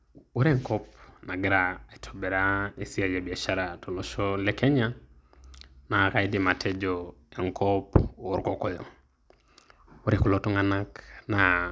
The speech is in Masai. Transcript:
Ore enkop nagira aitobiraa esiai ebiashara tolosho le Kenya, naa kaidim atejo enkop Olkokoyo. Ore kulo tung'ana naa